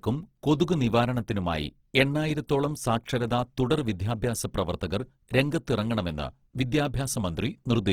കൊതുകു നിവാരണത്തിനുമായി എണ്ണായിരത്തോളം സാക്ഷരതാ തുടർ വിദ്യാഭ്യാസ പ്രവർത്തകർ രംഗത്തിറങ്ങണമെന്ന് വിദ്യാഭ്യാസമന്ത്രി